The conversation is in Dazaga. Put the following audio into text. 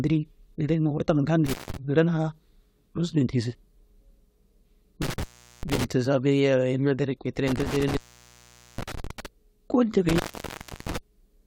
dîliiŋ. Neere nuŋu wuru tama gali Neere naa rôzire ntiisig. tiisoo bini yege ema derig kôi tira Kôoli te bêi